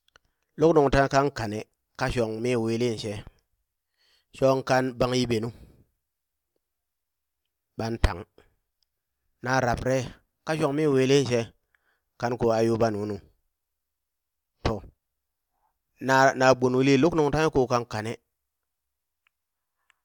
Luk nuŋ tanghe kan kane, kashong mi williŋ she, shong kan bang yiɓe nu, ɓan tang, na rabrare ka shong mi williŋ she kan ko ayuba nunu, to na na gbunungli luk nuŋ tanghe ko kan kane,